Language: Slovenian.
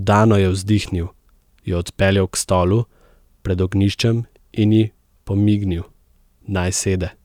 Vdano je vzdihnil, jo odpeljal k stolu pred ognjiščem in ji pomignil, naj sede.